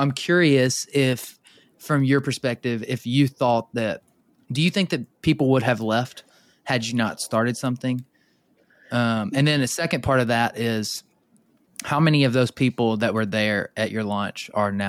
I'm curious if, from your perspective, if you thought that, do you think that people would have left had you not started something? Um, and then the second part of that is how many of those people that were there at your launch are now